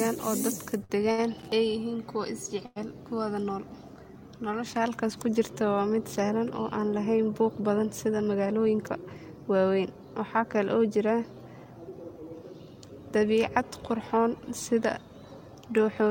oo dadka deggan ay yihiin kuwo is jecel oo nabad ku wada nool. Nolosha halkaas ka jirta waa mid sahlan oo aan lahayn buuq badan sida magaalooyinka waaweyn. Waxa kale oo jira dabiicad qurxoon sida dooxooyin